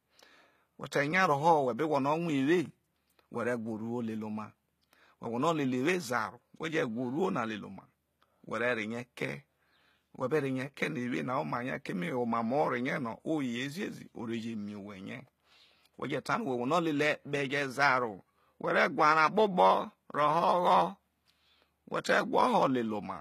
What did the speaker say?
who te̠nya roho̠ who be gwolo mu ewe who re gua oruwo lele oma whe̠ gwolo lele lwe zaharo whe̠ je gwa oruwo na lele oma whe̠re̠ rehie kee whe be reheie kee na ewo na omarie keme yo̠ omam o ore ne̠ no̠ o ye ziezi o reje mi owhe̠ ne̠ whe̠ je̠ ta no̠ whe̠ tele e̠kpe̠ je zaharo whe re gwa arao kpokpo̠ roho o̠ha whe te gwadio lele oma